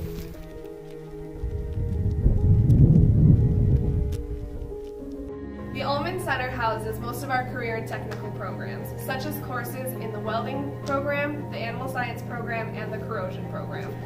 The Ullman Center houses most of our career and technical programs, such as courses in the welding program, the animal science program, and the corrosion program.